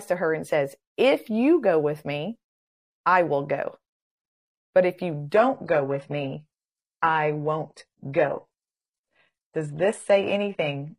to her and says, If you go with me, I will go. But if you don't go with me, I won't go. Does this say anything